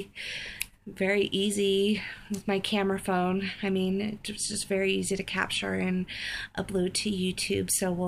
very easy with my camera phone. I mean, it's just very easy to capture and upload to YouTube. So we'll